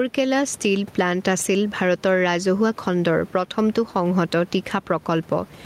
Rourkela steel plant আছিল ভাৰতৰ ৰাজহুৱা খণ্ডৰ প্ৰথমটো সংহত তীখা প্ৰকল্প,